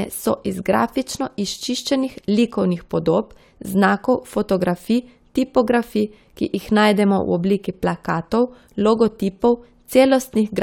so iz grafično izčiščenih likovnih podob, znakov, fotografij, tipografij, ki jih najdemo v obliki plakatov, logotipov, celostnih